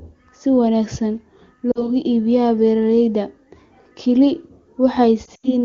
si wanaagsan looga iibiyo beeralayda kale waxay